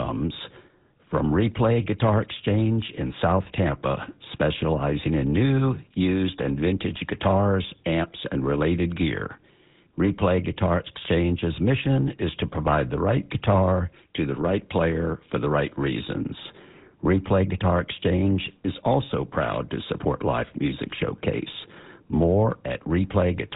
comes from Replay Guitar Exchange in South Tampa, specializing in new, used, and vintage guitars, amps, and related gear. Replay Guitar Exchange's mission is to provide the right guitar to the right player for the right reasons. Replay Guitar Exchange is also proud to support Live Music Showcase. More at